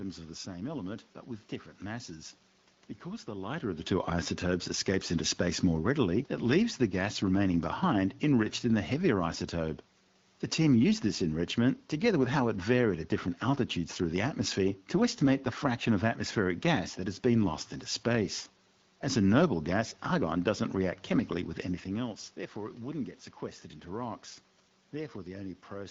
of the same element but with different masses. Because the lighter of the two isotopes escapes into space more readily, it leaves the gas remaining behind enriched in the heavier isotope. The team used this enrichment, together with how it varied at different altitudes through the atmosphere, to estimate the fraction of atmospheric gas that has been lost into space. As a noble gas, argon doesn't react chemically with anything else, therefore, it wouldn't get sequestered into rocks. Therefore, the only process